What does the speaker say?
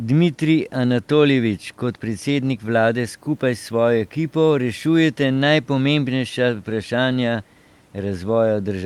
Dmitrij Anatoljevič, kot predsednik vlade skupaj s svojo ekipo rešujete najpomembnejša vprašanja razvoja